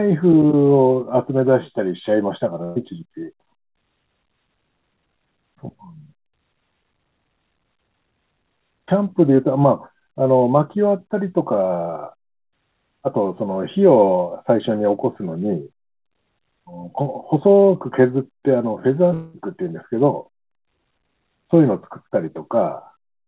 イフを集め出したりしちゃいましたからね、一時期。そうキャンプで言うと、まあ、あの、薪割ったりとか、あと、その火を最初に起こすのに、うんこ細く削って、あの、フェザーックって言うんですけど、そういうのを作ったりとか、